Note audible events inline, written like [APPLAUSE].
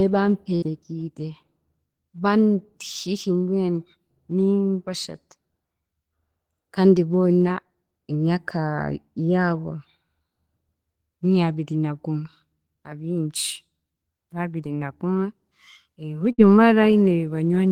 bampereriire bandi hiihi mbwenu ni bashatu, kandi boona emyaka yaayo ni abiri nagumwe abingi n'abirinagumwe. [HESITATION] Buri omwe ara aine banywani